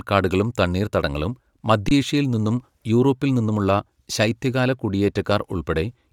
കണ്ടൽക്കാടുകളും തണ്ണീർത്തടങ്ങളും, മധ്യേഷ്യയിൽ നിന്നും യൂറോപ്പിൽ നിന്നുമുള്ള ശൈത്യകാല കുടിയേറ്റക്കാർ ഉൾപ്പെടെ,